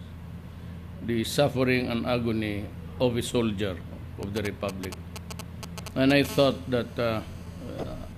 the suffering and agony of a soldier of the Republic. And I thought that uh,